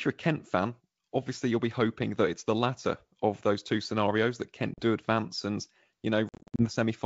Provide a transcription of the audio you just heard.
you're a Kent fan, obviously you'll be hoping that it's the latter of those two scenarios that Kent do advance and, you know, win the semi